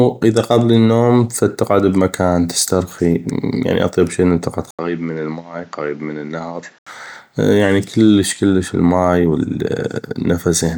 اذا قبل النوم انو تقعد بمكان تسترخي يعني اطيب شئ انو تقعد قغيب من الماي قغيب من النهر يعني كلش كلش الماي والنفس